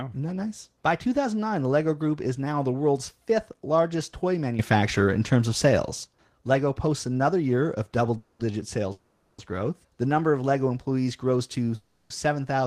Isn't that nice? By 2009, the Lego Group is now the world's fifth largest toy manufacturer in terms of sales. Lego posts another year of double digit sales growth. The number of Lego employees grows to